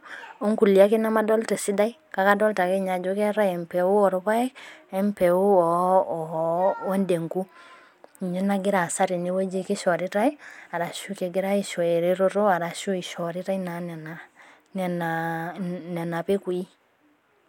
o nkulie ake nemadolita esidai kake adolita ake ninye ajo keatai empeko oolpaek, weempeko oondeku, ninye nagira aasa tenewueji, keishoritai arshu kegira aishooyo eretoto arashu eishoritau naa nena pekoi.